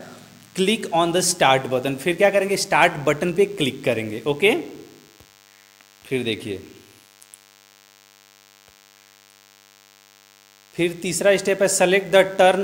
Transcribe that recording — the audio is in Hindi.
click on the start button फिर क्या करेंगे स्टार्ट बटन पे क्लिक करेंगे ओके फिर देखिए फिर तीसरा स्टेप है सेलेक्ट द टर्न